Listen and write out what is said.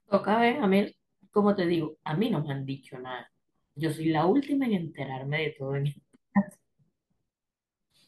Toca ver, a mí, como te digo, a mí no me han dicho nada. Yo soy la última en enterarme de todo esto.